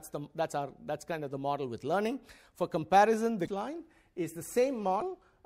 the, that's, our, that's kind of the model with learning. For comparison, the line is the same model